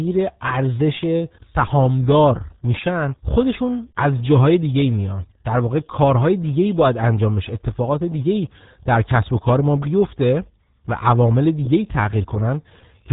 ارزش سهامدار میشن خودشون از جاهای دیگه میان در واقع کارهای دیگه ای باید انجام بشه اتفاقات دیگه ای در کسب و کار ما بیفته و عوامل دیگه ای تغییر کنن که